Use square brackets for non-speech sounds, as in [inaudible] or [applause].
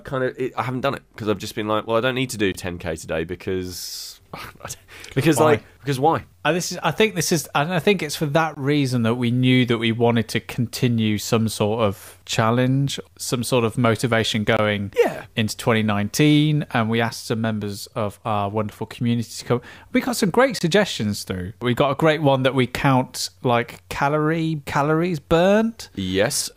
kind of I haven't done it because I've just been like, well, I don't need to do 10k today because [laughs] because why? like because why? I, this is I think this is and I think it's for that reason that we knew that we wanted to continue some sort of challenge, some sort of motivation going yeah. into 2019 and we asked some members of our wonderful community to come. We got some great suggestions through. We got a great one that we count like calorie calories burnt. Yes.